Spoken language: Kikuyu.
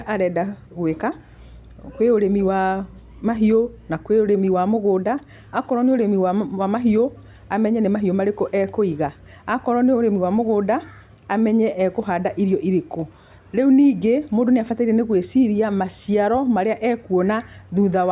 arenda gwĩka. Kwĩ ũrĩmi wa mahiũ na kwĩ ũrĩmi wa mũgũnda. Akorwo nĩ ũrĩmi wa mahiũ amenye ni mahiũ marĩkũ akũiga, akorwo nĩ ũrĩmi wa mũgũnda amenye ekũhanda irio irĩkũ. Rĩu ningĩ mũndũ nĩ abataire gwĩciria maciaro marĩa ekuona thutha